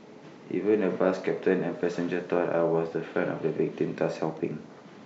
even the bus captain and passenger thought I was the friend of the victim thus helping